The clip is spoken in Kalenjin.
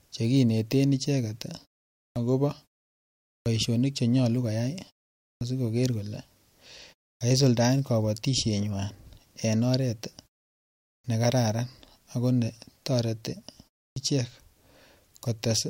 Che kineten ichek agobo boisionik Che nyolu koyai asi koger kole kaisuldaen kabatisienywan en oret ne kararan ako netoreti ichek kotes